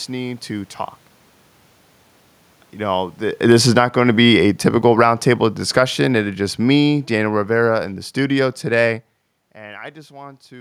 need to talk. You know, th- this is not going to be a typical roundtable discussion. It is just me, Daniel Rivera, in the studio today. And I just want